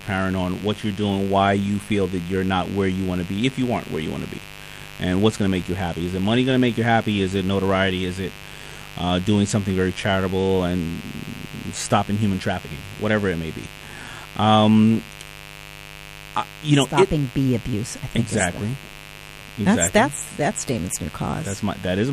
transparent on what you're doing, why you feel that you're not where you want to be, if you aren't where you want to be, and what's going to make you happy. Is it money going to make you happy? Is it notoriety? Is it uh, doing something very charitable and stopping human trafficking, whatever it may be? Um, you know, stopping it, bee abuse. I think exactly. The, exactly. That's that's that's Daymond's new cause. That's my that is